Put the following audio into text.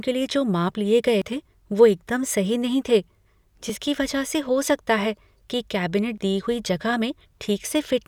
के लिए जो माप लिए गए थे, वे एकदम सही नहीं थे, जिसकी वजह से हो सकता है कि कैबिनेट दी हुई जगह में ठीक से फिट